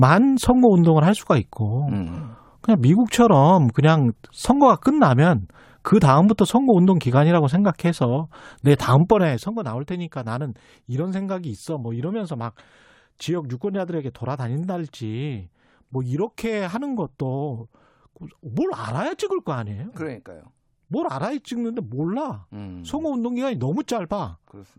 선거 운동을 할 수가 있고 음. 그냥 미국처럼 그냥 선거가 끝나면 그 다음부터 선거 운동 기간이라고 생각해서 내 다음번에 선거 나올 테니까 나는 이런 생각이 있어 뭐 이러면서 막 지역 유권자들에게 돌아다닌다할지 뭐 이렇게 하는 것도 뭘 알아야 찍을 거 아니에요? 그러니까요. 뭘 알아야 찍는데 몰라. 음. 선거 운동 기간이 너무 짧아. 그렇습니다.